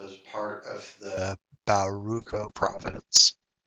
part of the Baoruco Province.